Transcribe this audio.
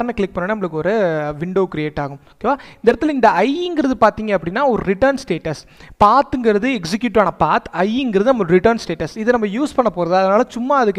பட்டனை கிளிக் பண்ணோன்னா நம்மளுக்கு ஒரு விண்டோ க்ரியேட் ஆகும் ஓகேவா இந்த இடத்துல இந்த ஐங்கிறது பார்த்தீங்க அப்படின்னா ஒரு ரிட்டர்ன் ஸ்டேட்டஸ் பாத்துங்கிறது எக்ஸிக்யூட் ஆன பாத் ஐங்கிறது நம்ம ரிட்டர்ன் ஸ்டேட்டஸ் இதை நம்ம யூஸ் பண்ண போகிறது அதனால் சும்மா அதுக்கு